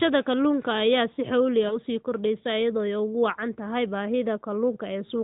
kalluunka ayaa si xawli u koreysa iyadoo ay ugu wacan tahay baahida kalluunka ee